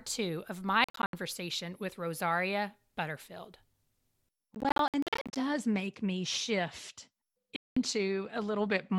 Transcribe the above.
two of my conversation with Rosaria Butterfield. Well, and that does make me shift into a little bit